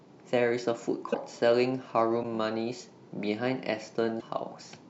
There IS A Food Court Selling Harum Manis behind Eston's House